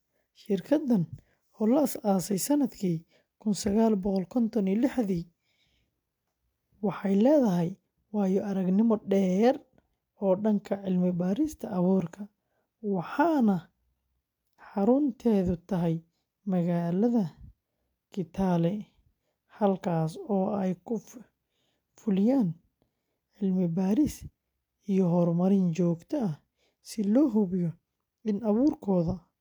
Shirkaddan oo la aasaasay sannadkii kun sagaal boqol konton iyo liixdii, waxay leedahay waayo-aragnimo dheer oo dhanka cilmi-baarista abuurka, waxaana xarunteedu tahay magaalada Kitale, halkaasoo ay ka fuliyaan cilmi-baaris iyo horumarin joogto ah si loo hubiyo in abuurkooda